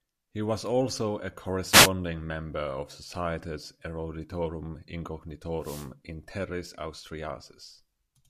He was also a corresponding member of Societas eruditorum incognitorum in terris Austriacis.